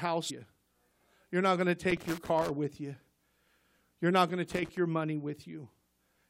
house you, you're not going to take your car with you, you're not going to take your money with you.